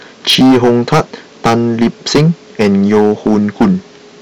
Chee Hong Tat Tan Lip Seng and Yeo Hoe Koon